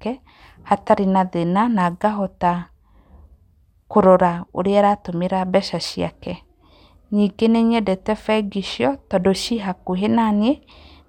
hatarĩ thĩna, na ngahota kũrora ũrĩa ĩratũmĩra mbeca ciake. Nĩngĩ nĩnyendete bengi icio tondũ ciĩ hakuhĩ naniĩ,